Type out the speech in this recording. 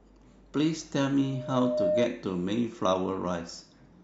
Please Tell Me How to get to Mayflower Rise